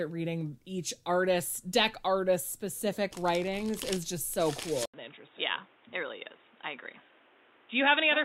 that reading each artist, deck artist specific writings is just so cool and interesting. Yeah, it really is. I agree. Do you have any other